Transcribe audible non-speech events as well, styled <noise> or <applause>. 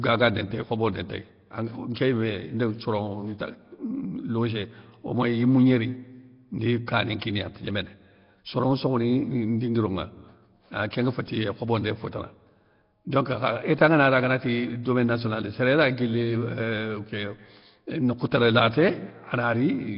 gagandé ntéy, khobondé ntéy, angue nké yimé, ndaga soro nta <hesitation> logé, omoyé yimou gnéri, ndi kani nkiniya ante gnéméné, soronŋe sokhoni i ndiguironŋa, an kén nga féti khobondé fotana donc kha état ngana ri aganati, domaine national, séré lay guili euuhh ké nokhou téré laté. a nari